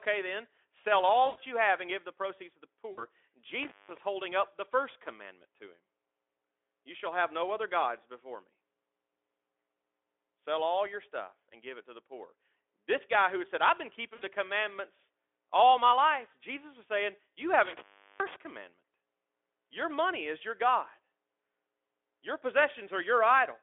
okay, then sell all that you have and give the proceeds to the poor, Jesus holding up the first commandment to him You shall have no other gods before me. Sell all your stuff and give it to the poor. This guy who had said, I've been keeping the commandments all my life, Jesus was saying, You haven't commandment. Your money is your God, your possessions are your idol.